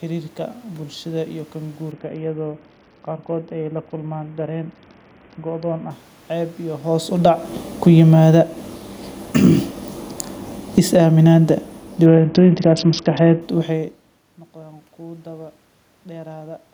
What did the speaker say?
xiriirka bulshada iyo kan guurka, iyadoo qaarkood ay la kulmaan dareen go’doon ah, ceeb, iyo hoos u dhac ku yimaada is-aaminaadda. Dhibaatooyinkaas maskaxeed waxay noqdaan kuwo daba dheeraada